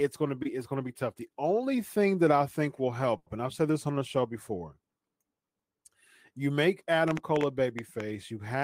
it's going to be it's going to be tough. The only thing that I think will help, and I've said this on the show before, you make Adam Cole a baby face. You